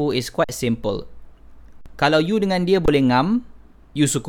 is quite simple. Kalau you dengan dia boleh ngam, you